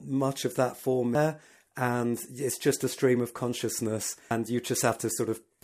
much of that form there and it's just a stream of consciousness and you just have to sort of